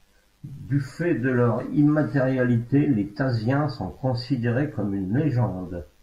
Du fait de leur immatérialité, les Thasiens sont considérés comme une légende.